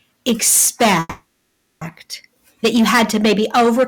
expect that you had to maybe